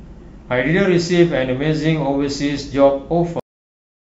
I didn't receive an amazing overseas job offer